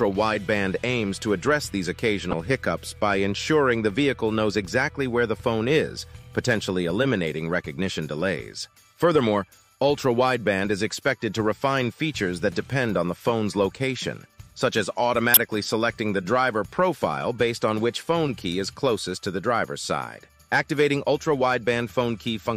ultra-wideband aims to address these occasional hiccups by ensuring the vehicle knows exactly where the phone is, potentially eliminating recognition delays. Furthermore, ultra-wideband is expected to refine features that depend on the phone's location, such as automatically selecting the driver profile based on which phone key is closest to the driver's side activating ultra-wideband phone key